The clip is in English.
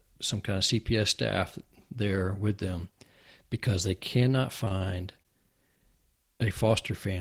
some kind of CPS staff there with them because they cannot find a foster